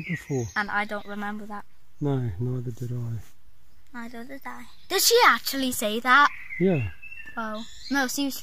before. And I don't remember that. No, neither did I. Neither did I. Did she actually say that? Yeah. Oh. No, seriously.